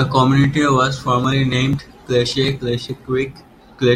community was formerly named Kelsey, Kelsey Creek, Kelsey